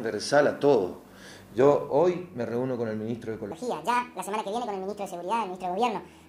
transversal a todo. Yo hoy me reúno con el ministro de Ecología, ya la semana que viene con el ministro de Seguridad, el ministro de Gobierno.